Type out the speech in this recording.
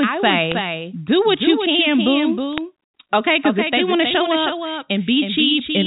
I would say do what you can, boo. Okay, because if they want to show up and be cheap and